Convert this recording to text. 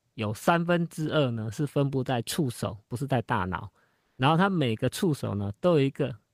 有三分之二呢是分布在触手，不是在大脑。然后它每个触手呢都有一个